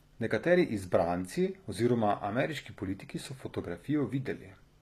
Nekateri izbranci oziroma ameriški politiki so fotografijo videli.